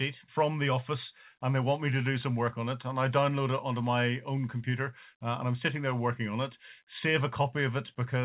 from the office and they want me to do some work on it. And I download it onto my own computer uh, and I'm sitting there working on it. Save a copy of it because,